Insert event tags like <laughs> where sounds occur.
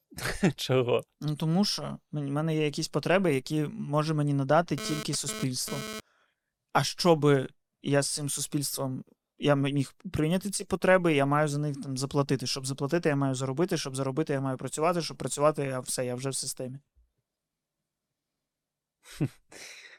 <laughs> Чого? Ну тому що в мене є якісь потреби, які може мені надати тільки суспільство. А щоб я з цим суспільством я міг прийняти ці потреби, я маю за них там заплатити. Щоб заплатити, я маю заробити, щоб заробити, я маю працювати, щоб працювати, я все, я вже в системі. <laughs>